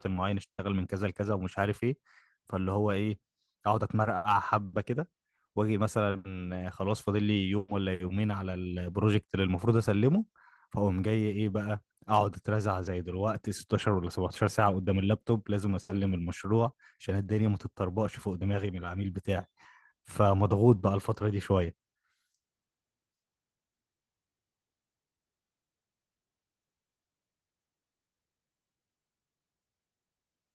المعين اشتغل من كذا لكذا ومش عارف ايه فاللي هو ايه اقعد اتمرقع حبه كده واجي مثلا آه، خلاص فاضل لي يوم ولا يومين على البروجكت اللي المفروض اسلمه فاقوم جاي ايه بقى اقعد اترزع زي دلوقتي 16 ولا 17 ساعه قدام اللابتوب لازم اسلم المشروع عشان الدنيا ما تتطربقش فوق دماغي من العميل بتاعي فمضغوط بقى الفترة دي شوية